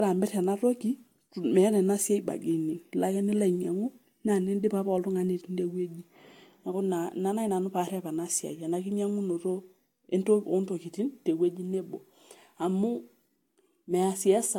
amir enatoki meeta ena siai bargaining ilo ake nilo ainyiangu naa nindipapa oltungani tine wueji . Niaku naa ina naji nanu parep enasiai enakinyangunoto ontokitin tewueji nebo amu meya sii esaa